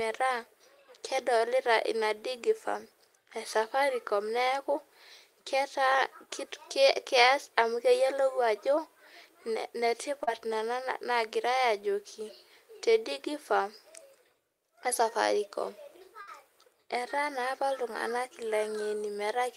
metaa kedolota ina digi farm e Safaricom neaku keas amu keyiolou ajo netipat nona nagirai ajoki te digi farm e Safaricom etaa naaapa ltunganak langeni